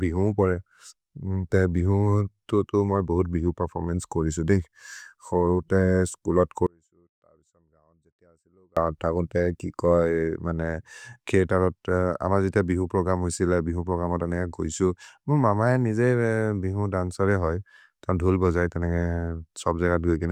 बिहुन् परे। त बिहुन्, तुम्हर भुगुद् बिहुन् पेर्फोर्मन्चे कोरिसि सिलो। देख्, खोरु ते स्कुलोत् कोरिसि गओन् थगोन् ते कि कोइ, मने, केतेरोत्। अम जिते बिहुन् प्रोग्रम् होइसि ले, बिहुन् प्रोग्रमत नेह गोइसु। ममजन् निजे बिहुन् दन्सरे है। तन् धोल् बजये, तन् नेहे, सब् जगत् गोइ केने